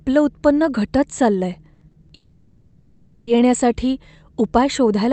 आपलं उत्पन्न घटत चाललंय! येण्यासाठी उपाय शोधायला